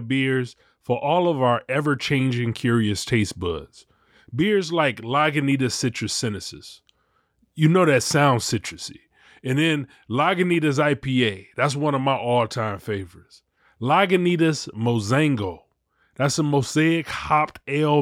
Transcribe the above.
beers for all of our ever changing curious taste buds. Beers like Lagunitas CitruSinensis. You know that sounds citrusy. And then Lagunitas IPA. That's one of my all time favorites. Lagunitas Mozango. That's a mosaic hopped ale